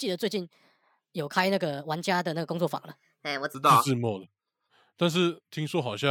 记得最近有开那个玩家的那个工作坊了。哎，我知道。是自了。但是听说好